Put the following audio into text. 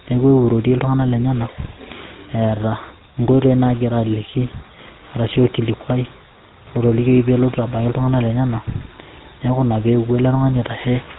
neaku eewuo airorie iltungana lenyena eeta nkoitoi naagira aliki arashu olkilikuai otiliki peotu abaki iltungana lenyena neaku ina peewuo ale tungani aitashe,